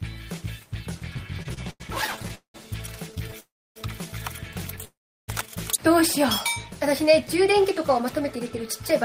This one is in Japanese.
どうしよう私ね充電器とかをまとめて入れてるちっちゃいバ